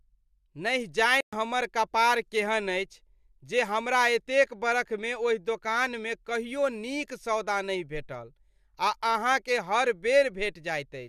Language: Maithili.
नहि जानि हमर कपार केहन अछि जे हमरा एतेक बरखमे ओहि दोकानमे कहियो नीक सौदा नहि भेटल आ अहाँकेँ हर बेर भेटि जाइत